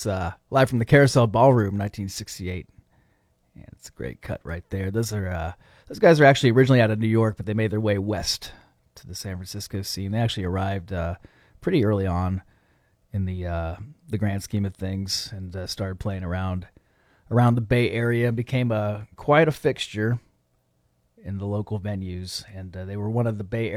uh, live from the Carousel Ballroom, 1968. And yeah, it's a great cut right there. Those are uh, those guys are actually originally out of New York, but they made their way west to the San Francisco scene. They actually arrived uh, pretty early on in the uh, the grand scheme of things and uh, started playing around around the Bay Area. Became a uh, quite a fixture in the local venues, and uh, they were one of the Bay